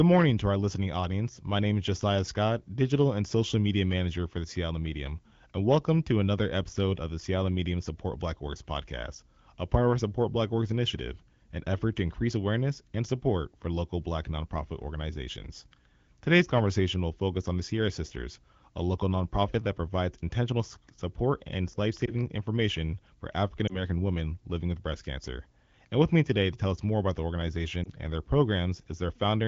Good morning to our listening audience. My name is Josiah Scott, Digital and Social Media Manager for the Seattle Medium, and welcome to another episode of the Seattle Medium Support Black Orgs podcast, a part of our Support Black Orgs initiative, an effort to increase awareness and support for local black nonprofit organizations. Today's conversation will focus on the Cierra Sisters, a local nonprofit that provides intentional support and life saving information for African American women living with breast cancer. And with me today to tell us more about the organization and their programs is their founder